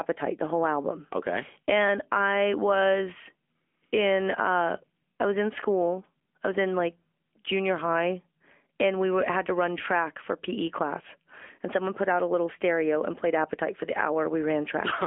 Appetite, the whole album. Okay. And I was in uh, I was in school. I was in like junior high, and we were, had to run track for PE class. And someone put out a little stereo and played Appetite for the hour we ran track.